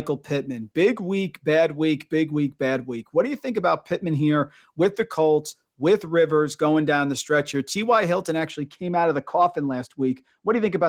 Pittman. Big week, bad week, big week, bad week. What do you think about Pittman here with the Colts, with Rivers going down the stretch here? T.Y. Hilton actually came out of the coffin last week. What do you think about